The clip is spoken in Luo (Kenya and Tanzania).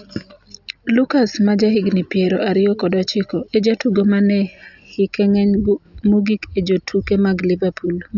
Lucas ma jahigni piero ariyo kod ochiko , e jatugo mane hike ng'eny mogik e jotuke mag Liverpool